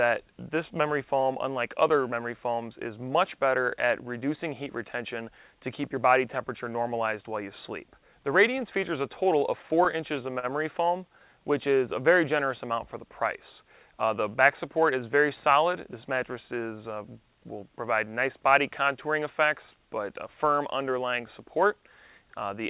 that this memory foam, unlike other memory foams, is much better at reducing heat retention to keep your body temperature normalized while you sleep. The Radiance features a total of four inches of memory foam, which is a very generous amount for the price. Uh, the back support is very solid. This mattress is, uh, will provide nice body contouring effects, but a firm underlying support. Uh, the